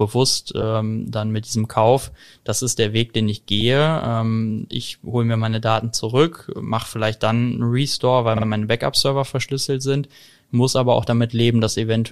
bewusst ähm, dann mit diesem Kauf, das ist der Weg, den ich gehe. Ähm, ich hole mir meine Daten zurück, mache vielleicht dann einen Restore, weil meine Backup-Server verschlüsselt sind muss aber auch damit leben, dass eventuell